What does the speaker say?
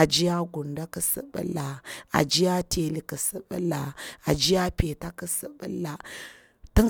ajiya gunda ƙi sibila, ajiya telli ki sibila ajiya peta ki sibila, tin